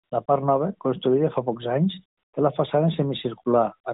La part nova, construïda fa pocs anys, té la façana semicircular,